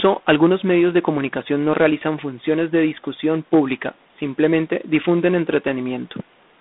algunos medios de comunicación no realizan funciones de discusión pública, simplemente difunden entretenimiento.